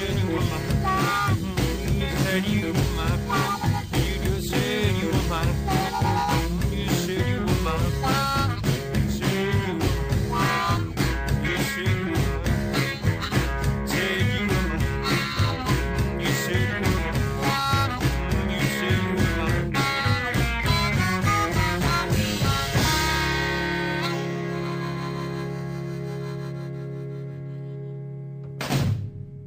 said you were mine. Mmm, you said you were mine.